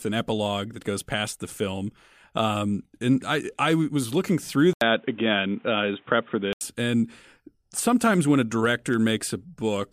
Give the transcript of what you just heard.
an epilogue that goes past the film. Um, and I I was looking through that again uh, as prep for this, and sometimes when a director makes a book,